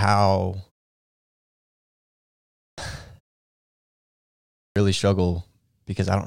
how really struggle because I don't